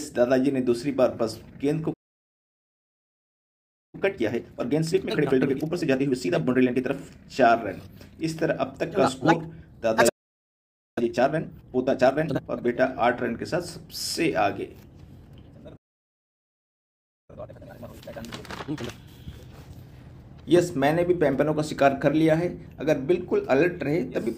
दादाजी ने दूसरी बार बस गेंद को कट किया है और गेंद स्लिप में खड़े हाँ, फील्डर के हाँ। ऊपर से जाते हुए सीधा बाउंड्री लाइन की तरफ चार रन इस तरह अब तक का स्कोर हाँ, दादाजी अच्छा। चार रन पोता चार रन और बेटा आठ रन के साथ सबसे आगे यस मैंने भी पैंपनों का शिकार कर लिया है अगर बिल्कुल अलर्ट रहे तभी